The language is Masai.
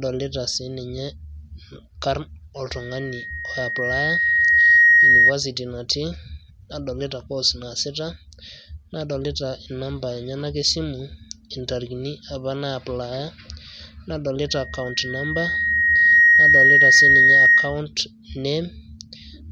nadolita sii ninye nkarn oltungani oaplaaya, university natii, nadolita course naasita, nadolita inamba enyenak esimu, intarikini apa naaplya, nadolita account number, nadolita sii ninche account name,